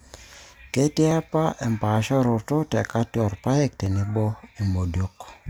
ketii apa empaashoroto te kati oorpaek tenebo imodiok